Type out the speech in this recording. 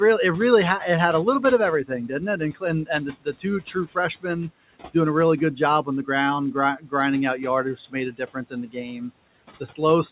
really, it really, ha- it had a little bit of everything, didn't it? And and, and the, the two true freshmen doing a really good job on the ground, gr- grinding out yardage, which made a difference in the game. The slow